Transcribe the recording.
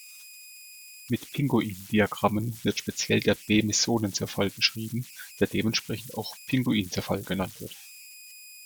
Mit Pinguin-Diagrammen wird speziell der B-Mesonen-Zerfall beschrieben, der dementsprechend auch Pinguin-Zerfall genannt wird.